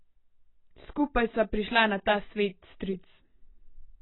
Skupaj sva prišla na ta svet, stric.